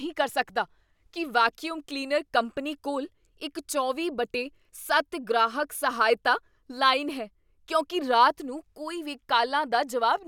ਨਹੀਂ ਕਰ ਸਕਦਾ ਕੀ ਵੈਕਯੂਮ ਕਲੀਨਰ ਕੰਪਨੀ ਕੋਲ ਇੱਕ ਚੌਵੀਂ ਬਟੇ ਸੱਤ ਗ੍ਰਾਹਕ ਸਹਾਇਤਾ ਲਾਈਨ ਹੈ ਕਿਉਂਕਿ ਰਾਤ ਨੂੰ ਕੋਈ ਵੀ ਕਾਲਾਂ ਦਾ ਜਵਾਬ